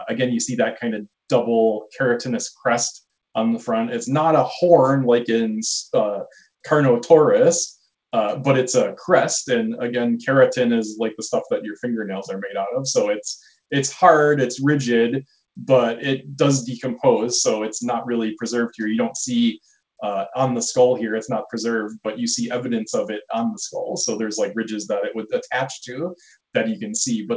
again, you see that kind of double keratinous crest on the front. It's not a horn like in uh, Carnotaurus, uh, but it's a crest. And again, keratin is like the stuff that your fingernails are made out of. So it's it's hard, it's rigid, but it does decompose. So it's not really preserved here. You don't see uh, on the skull here, it's not preserved, but you see evidence of it on the skull. So there's like ridges that it would attach to that you can see, but